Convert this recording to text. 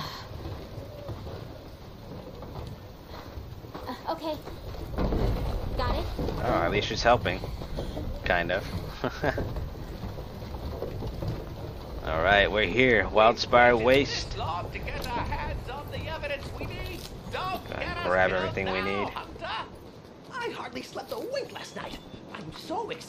Okay. Got it? Oh, at least she's helping. Kind of. Alright, we're here. Wildspire Waste. grab everything now, we need. Hunter. I hardly slept a wink last night. I'm so